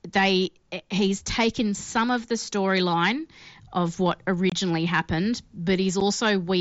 they he's taken some of the storyline of what originally happened, but he's also